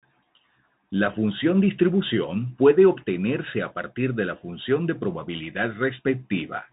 La función distribución puede obtenerse a partir de la función de probabilidad respectiva.